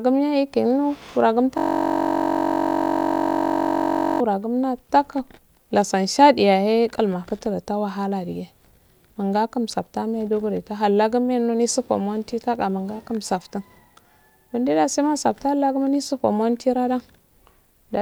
ehk un waragun imtula wargum ttah lassan shadey yahey kulmatukemeh da wahalayeh nuhssa nisafttan maiduguri da hallagu mensufo monti daga mulftun saftun monde mosaftun halagu musuffo awndidoh